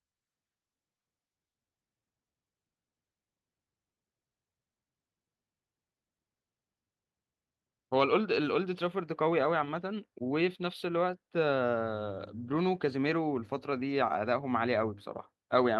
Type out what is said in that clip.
هو الاولد الاولد ترافورد قوي قوي عامه وفي نفس الوقت آه، برونو كازيميرو الفتره دي ادائهم عالي قوي بصراحه قوي يعني